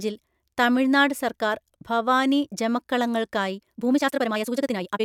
തമിഴ്‌നാട് സർക്കാർ ഭവാനി ജമക്കളങ്ങൾക്കായി ഭൂമിശാസ്ത്രപരമായ സൂചകത്തിനായി